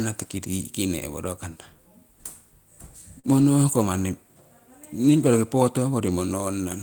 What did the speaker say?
tiki rii'ki ne'worokana. Monnohkoh yaki ningiiko roki photokori monnonnana